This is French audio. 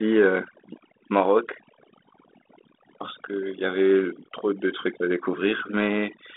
euh, Maroc, parce qu'il y avait trop de trucs à découvrir. Mais